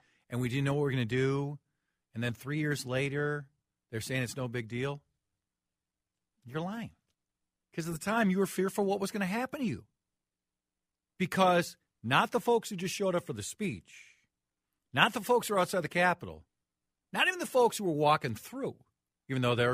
and we didn't know what we were going to do, and then three years later, they're saying it's no big deal, you're lying. Because at the time, you were fearful what was going to happen to you. Because not the folks who just showed up for the speech, not the folks who are outside the Capitol, not even the folks who were walking through, even though they're,